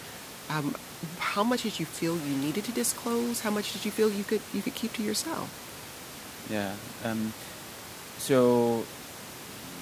Um, how much did you feel you needed to disclose? How much did you feel you could you could keep to yourself? Yeah. Um, so the